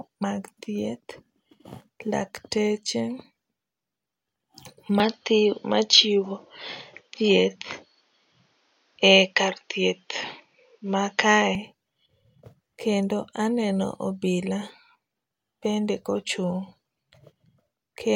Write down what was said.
mag thieth, lakteche machiwo thieth e kar thieth ma kae. Kendo aneno obila bende ochung'.